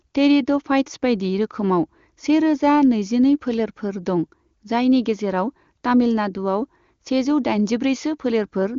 टेरिड'फाइत्स बायदि रोखोमाव सेरोजा नैजिनै फोलेरफोर दं, जायनि गेजेराव तामिलनाडुआव सेजौ दाइनजिब्रैसो फोलेरफोर